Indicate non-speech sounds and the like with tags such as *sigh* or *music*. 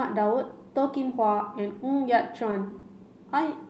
Ahmad Daud Toh Kim Hwa and Ng Yat Chuan *unintelligible*